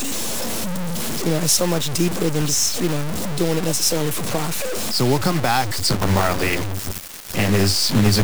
you know, it's so much deeper than just, you know, doing it necessarily for profit. So we'll come back to Bob Marley and his musical